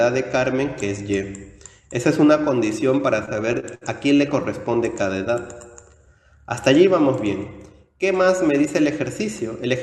edad de Carmen, que es Y. Esa es una condición para saber a quién le corresponde cada edad. Hasta allí vamos bien. ¿Qué más me dice el ejercicio? El